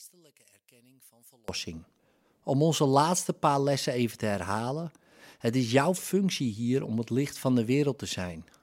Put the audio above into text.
geestelijke erkenning van verlossing. Om onze laatste paar lessen even te herhalen, het is jouw functie hier om het licht van de wereld te zijn.